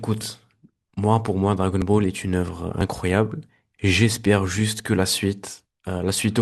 écoute, moi, pour moi, Dragon Ball est une œuvre incroyable. J'espère juste que la suite, euh, la suite